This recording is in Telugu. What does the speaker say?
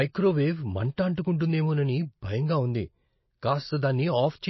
మైక్రోవేవ్ మంటఅంటుకుంటుందేమోనని భయంగా ఉంది. కాస్త దాన్ని ఆఫ్